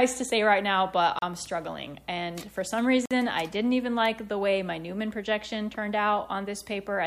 nice to say right now, but I'm struggling. And for some reason, I didn't even like the way my Newman projection turned out on this paper. At